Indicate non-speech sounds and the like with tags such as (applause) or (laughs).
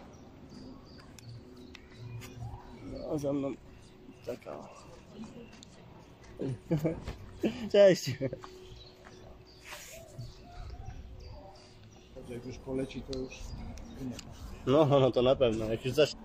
No, za mną taka przyszli. (laughs) Cześć. Jak już poleci, to już nie ma. No, no, no to na pewno. Jak już zacznie